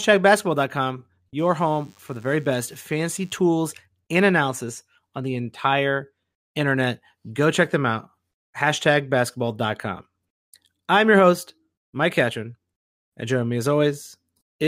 hashtagbasketball.com, your home for the very best fantasy tools and analysis on the entire internet. Go check them out, hashtagbasketball.com. I'm your host, Mike Catron, and joining me as always